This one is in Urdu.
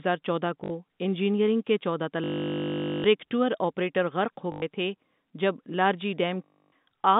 ہزار چودہ کو انجینئرنگ کے چودہ طلباء ایک ٹور آپریٹر غرق ہو گئے تھے جب لارجی ڈیم